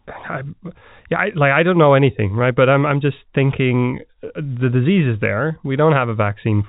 I, yeah, I, like I don't know anything, right? But I'm I'm just thinking uh, the disease is there. We don't have a vaccine